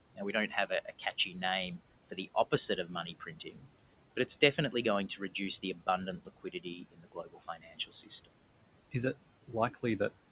Now, we don't have a, a catchy name for the opposite of money printing, but it's definitely going to reduce the abundant liquidity in the global financial system. Is it likely that